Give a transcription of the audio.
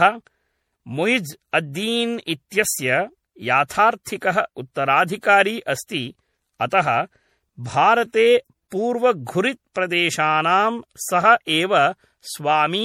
मुइज्ज् अद्दीन् इत्यस्य याथार्थिकः उत्तराधिकारी अस्ति अतः भारते पूर्वघुरिद् प्रदेशानां सः एव स्वामी